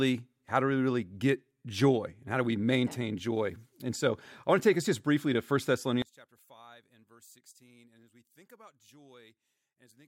really, how do we really get joy and how do we maintain joy and so i want to take us just briefly to 1 thessalonians chapter 5 and verse 16 and as we think about joy and as we think